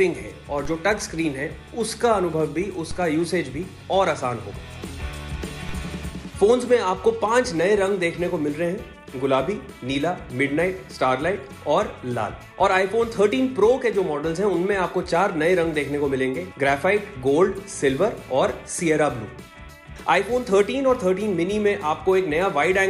है और जो टच स्क्रीन है उसका अनुभव भी उसका यूसेज भी और आसान होगा फोन्स में आपको पांच नए रंग देखने को मिल रहे हैं गुलाबी नीला मिडनाइट स्टारलाइट और लाल और आईफोन 13 प्रो के जो मॉडल्स हैं उनमें आपको चार नए रंग देखने को मिलेंगे ग्रेफाइट गोल्ड सिल्वर और सियरा ब्लू आईफोन 13 और 13 मिनी में आपको एक नया वाइड एंगल